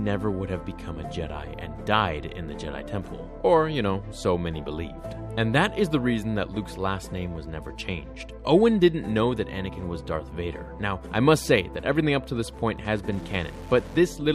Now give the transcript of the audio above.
never would have become a Jedi and died in the Jedi Temple. Or, you know, so many believed. And that is the reason that Luke's last name was never changed. Owen didn't know that Anakin was Darth Vader. Now, I must say that everything up to this point has been canon, but this little